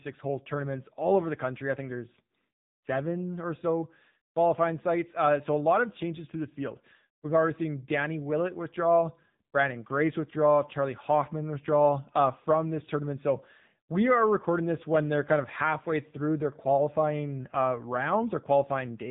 hole tournaments all over the country. I think there's seven or so qualifying sites. Uh, so a lot of changes to the field. We've already seen Danny Willett withdraw. Branden Grace withdrawal, Charley Hoffman withdrawal uh, from this tournament. So we are recording this when they're kind of halfway through their qualifying uh, rounds or qualifying